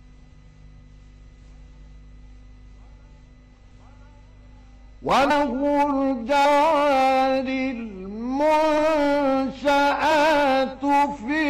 وله الجوار المنشآت في